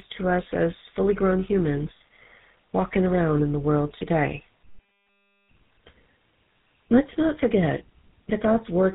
to us as fully grown humans walking around in the world today. Let's not forget that God's work